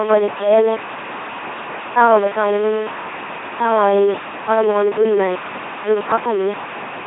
keyenig. Tawa gisi unu tawa ai furama gonum wînayig. Duro busau tunummi